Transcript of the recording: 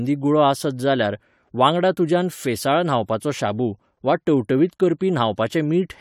गुळो आसत जाल्यार, वांगडा तुज्यान फेंसाळ न्हावपाचो शाबू, वा टवटवीत करपी न्हावपाचें मीठ